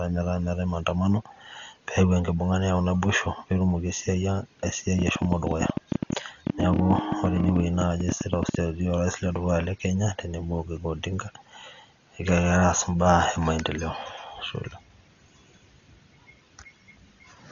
aata maandamano. peeku enkibungata, neyau naboisho, neeku esiai ang. eiai eshomo dukuya. neeku ore ene wueji naa kajo ke state house etii orais ledukuya le kenya, tenebo iginga odinga, egira aas ibaa e maendeleo